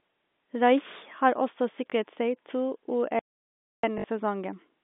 Raich har også sikret seg to OL-gull denne sesongen.